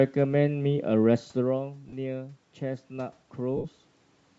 recommend me a restaurant near Chestnut Close